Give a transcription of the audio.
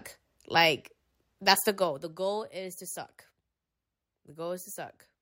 Like, that's the goal. The goal is to suck. The goal is to suck.